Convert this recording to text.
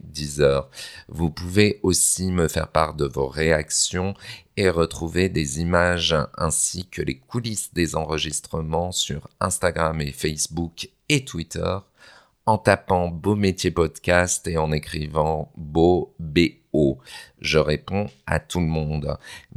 Deezer. Vous pouvez aussi me faire part de vos réactions et retrouver des images ainsi que les coulisses des enregistrements sur Instagram et Facebook et Twitter en tapant Beau Métier Podcast et en écrivant Beau B-O. Je réponds à tout le monde.